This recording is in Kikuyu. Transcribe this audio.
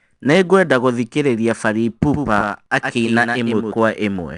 Nĩngwenda gũthikĩrĩria Fally Ipupa akĩina ĩmwe kwa ĩmwe